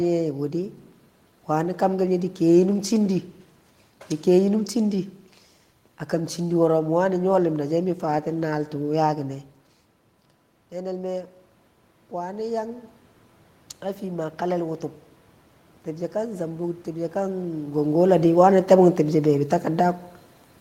nye̱ wu̱di̱ wani̱ kamke̱l nye di ki̱ye̱ nyi nu̱m chudi̱ di ki̱ye̱ nynum chi̱ndi̱ a kamne chindi̱ wo̱r mi wani nyo̱ li̱ma she mi wani nyo̱ lima she̱ mo fatin nal tu̱ yakal me̱ce̱ ne̱nl me̱ wani̱̱ yang a ti kale̱l wutub tibshe ke a zambuk ti̱bshe̱ ka a gongola di̱ wani̱ tebung ti̱bshe̱ takardako̱,